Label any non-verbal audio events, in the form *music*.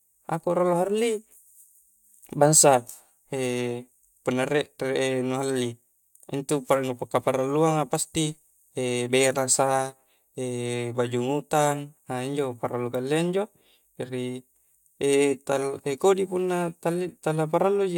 ako rolo halli. bangsa *hesitation* punna riek nu halli intu *unintelligible* kaparalluang a pasti *hesitation* berasa, *hesitation* bajung utang, *hesitation* injo parallu kalia injo, jari *unintelligible* kodi i punna tala-tala parallu ri